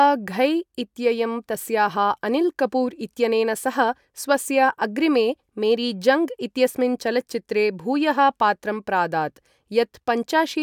घय् इत्ययं तस्याः अनिल् कपूर् इत्यनेन सह स्वस्य अग्रिमे, मेरी जङ्ग् इत्यस्मिन् चलच्चित्रे भूयः पात्रं प्रादात्, यत् पञ्चाशीत्यधिक